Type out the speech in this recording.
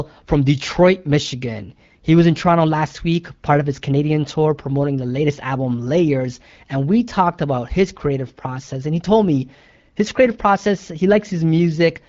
from Detroit, Michigan. He was in Toronto last week, part of his Canadian tour promoting the latest album, Layers. And we talked about his creative process. And he told me his creative process, he likes his music